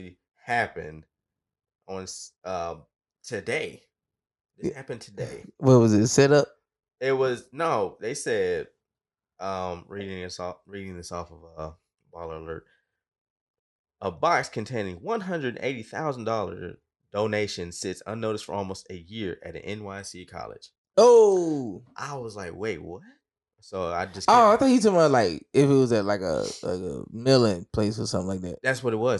happened on uh, today. It happened today. What was it? Set up? It was no. They said, um, eh reading this off, reading this off of a uh, ball Baller Alert, a box containing one hundred eighty thousand dollars donation sits unnoticed for almost a year at an NYC college. Oh, I was like, wait, what? So I just oh, I thought he talking about like if it was at like a like a mailing place or something like that. That's what it was.